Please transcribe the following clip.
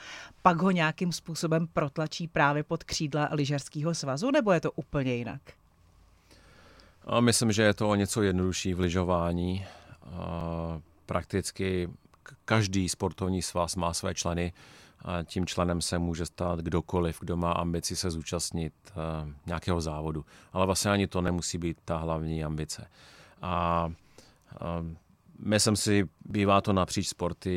pak ho nějakým způsobem protlačí právě pod křídla lyžařského svazu, nebo je to úplně jinak? A myslím, že je to o něco jednodušší v lyžování. A prakticky každý sportovní svaz má své členy a tím členem se může stát kdokoliv, kdo má ambici se zúčastnit e, nějakého závodu. Ale vlastně ani to nemusí být ta hlavní ambice. A, a Myslím si, bývá to napříč sporty.